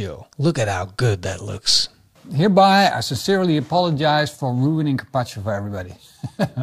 Look at how good that looks. Hereby, I sincerely apologize for ruining Carpaccio for everybody.